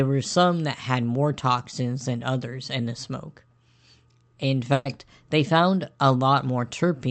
were some that had more toxins than others in the smoke. In fact, they found a lot more terpenes